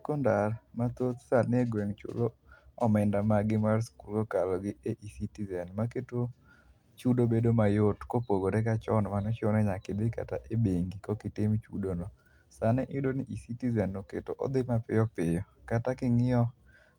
sekondar mathoth sani e gweng' chulo omenda margi mag skul kokalo gi e Ecitizen maketo chudo bedo mayot kopogore gi chon mane chuno ni nyaka idhi kata e bengi koka itim chudo no. Sani iyudo ni Ecitizen oketo odhi mapiyopiyo. Kata ka ing'iyo